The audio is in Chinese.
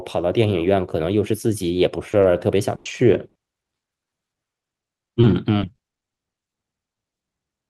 跑到电影院，可能又是自己也不是特别想去。嗯嗯